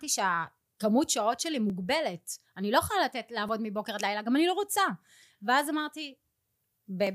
שהכמות שעות שלי מוגבלת. אני לא יכולה לתת לעבוד מבוקר עד לילה, גם אני לא רוצה. ואז אמרתי,